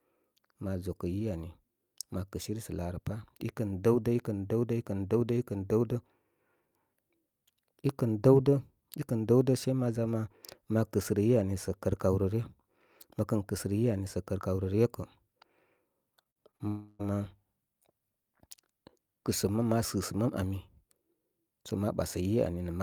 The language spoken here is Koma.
Ma ʒokə yi ani. Ma’ kɨsiri sə kaa rə pa’. Í kən dəwdə, í kən dəw də, íkən dəwdə, í kən dəwdə íkə dəw də, slaí ma ʒa ma ma kɨsərə yi ani sə kər gəənə ryə, mən kɨ̀ sərə yì ani, sə kər kaw rə ryə mə kən kɨsərə yì ani sə kər kaw rə ryə kə̀ ma ma kɨ̀sə ma sɨ̀sə mam ami, sə ma ɓasə yi ani nə